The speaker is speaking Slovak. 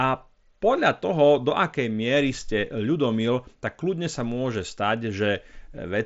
a podľa toho, do akej miery ste ľudomil, tak kľudne sa môže stať, že